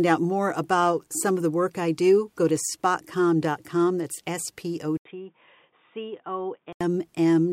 out more about some of the work I do, go to spotcom.com. That's S P O T C O M